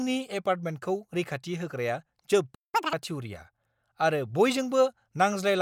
एपार्टमेन्टखौ रैखाथि होग्राया जोबोद रागा-थिउरिया आरो बयजोंबो